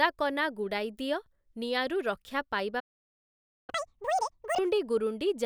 ଓଦାକନା ଗୁଡ଼ାଇ ଦିଅ ନିଆଁରୁ ରକ୍ଷା ପାଇବା ପାଇଁ ଭୂଇଁରେ ଗୁରୁଣ୍ଡି ଗୁରୁଣ୍ଡି